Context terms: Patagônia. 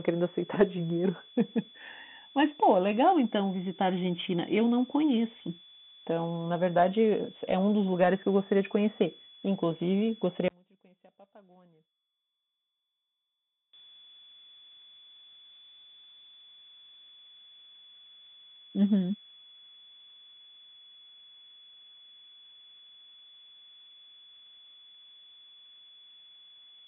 querendo aceitar dinheiro. Mas, pô, legal então visitar a Argentina. Eu não conheço. Então, na verdade, é um dos lugares que eu gostaria de conhecer. Inclusive, gostaria muito de conhecer a Patagônia. Uhum.